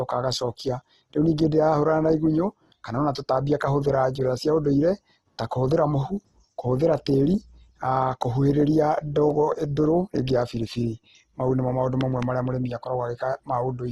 agacokia. Rĩũ ninge hĩndĩria na igũnyo kana ũna tũtambi akahũthĩra njĩra cia ũndũire ta kũhũthĩra mohũ kũhũthĩra tĩĩri kũhũhĩrĩria ndogo ndũrũ ĩngĩ ya biribiri. Maũ nĩmo maũndũ mamwe marĩa mũrĩmi akoragwo agĩka maũndũire